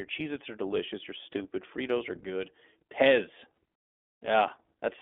here? Cheez Its are delicious. You're stupid. Fritos are good. Pez. Yeah, that's